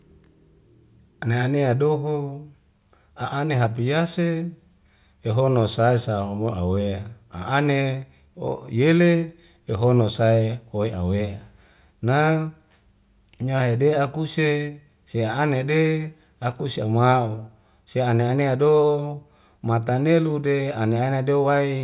Na anee doho a'ane hapiyase ehono sai sa amwua awea a'ane o'yele ehono sae wae aweya na nyahede akuse se a'ane de akuse amau se ane anea do matana lude ane anea deu wae